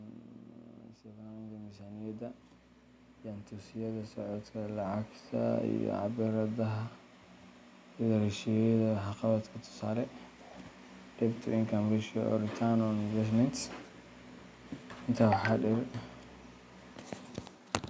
miisaaniyadda, jaantusyada socodka lacagta, iyo cabbiraadaha sida ratio-yada waxqabadka tusaale, debt-to-income ratio or return on investment. Intaa waxaa